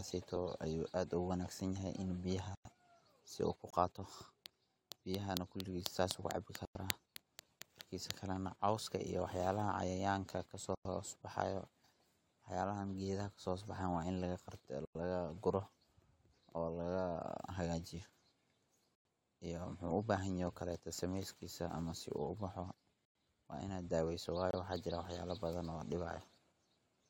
seytow ayay aad uguwanagsan yaxay in biya sii u kugato biyaha kuligis sas ayu kucabi karaa, ama cowska iyo waxyabo cayayanka kasohosbahayo wax yabahan geedaha kasohosbahayo wa in lagagardeya, lagaguro, oo laga hagajiyo, iyo wuxu ubajnyahay o kale sameskisa ama si uu boho wa inad daweyso wayo waxa jiraan waxyabo badan oo diwayo.